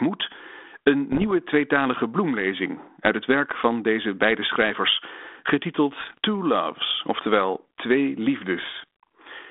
Moed een nieuwe tweetalige bloemlezing uit het werk van deze beide schrijvers, getiteld Two Loves, oftewel Twee Liefdes.